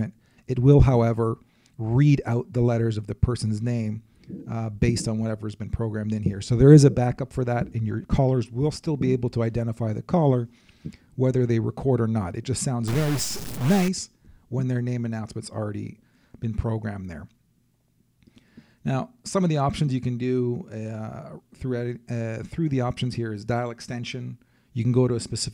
it will, however, read out the letters of the person's name uh, based on whatever's been programmed in here. So there is a backup for that, and your callers will still be able to identify the caller, whether they record or not. It just sounds very s- nice when their name announcement's already been programmed there. Now, some of the options you can do uh, through, uh, through the options here is dial extension. You can go to a specific